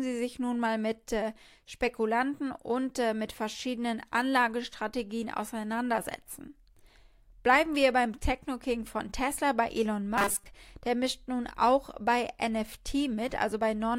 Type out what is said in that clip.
sie sich nun mal mit äh, Spekulanten und äh, mit verschiedenen Anlagestrategien auseinandersetzen. Bleiben wir beim Techno King von Tesla, bei Elon Musk. Der mischt nun auch bei NFT mit, also bei